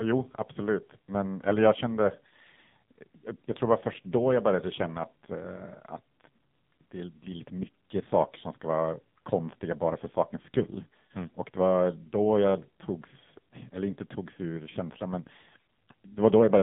jo, absolut. Men, eller jag kände, jag, jag, tror det var först då jag började känna att, eh, att det blir lite mycket saker som ska vara konstiga bara för sakens skull. Mm. Och det var då jag togs, eller inte togs ur känslan, men det var då jag började